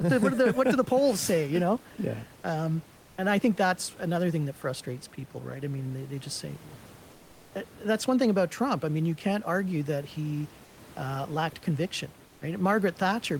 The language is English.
do, what, do the what do the polls say? You know. Yeah. Um, and I think that's another thing that frustrates people, right? I mean, they, they just say, well, uh, that's one thing about Trump. I mean, you can't argue that he uh, lacked conviction, right? Margaret Thatcher